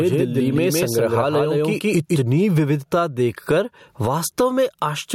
मुझे दिल्ली में संग्रहालयों की इतनी विविधता देख कर वास्तव में आश्चर्य